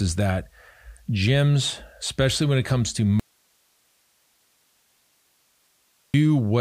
is that gyms, especially when it comes to do what